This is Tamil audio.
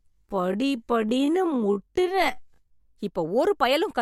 படி படின்னு முட்டினேன், இப்ப ஒரு பயலும்